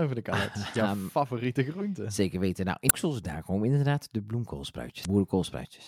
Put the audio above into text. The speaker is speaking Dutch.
over de kaart. Jouw favoriete groente. Zeker weten. Nou, in oksels daar komen inderdaad de bloemkoolspruitjes boerenkoolspruitjes.